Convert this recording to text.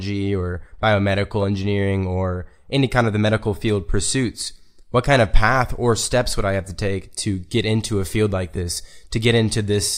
or biomedical engineering or any kind of the medical field pursuits, what kind of path or steps would I have to take to get into a field like this, to get into this